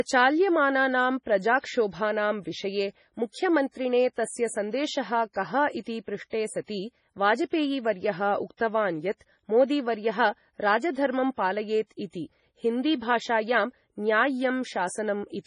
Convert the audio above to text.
प्रचाल्यमानानां प्रजाक्षोभानां विषये मुख्यमन्त्रिणे तस्य सन्देशः कः इति पृष्टे सति, वाजपेयी वर्यः उक्तवान् यत् मोदी वर्यः राजधर्मं पालयेत् इति, हिन्दी भाषायाम् न्याय्यं शासनम् इति।